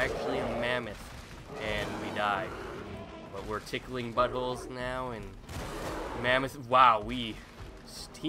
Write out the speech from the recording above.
actually a mammoth and we died. But we're tickling buttholes now, and Mammoth, wow, we